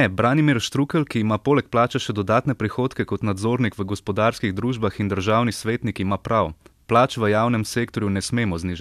Branimir Štrukelj, ki ima poleg plače še dodatne prihodke kot nadzornik v gospodarskih družbah in državni svetnik ima prav, plač v javnem sektorju ne smemo